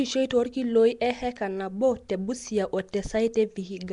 toorkiloi e ha nabo te Busia o the site e Vihiga